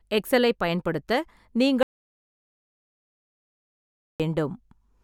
எக்ஸலைப் பயன்படுத்த நீங்கள் வேண்டும்.